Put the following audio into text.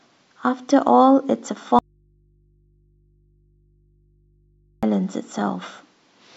after all it's a form violence itself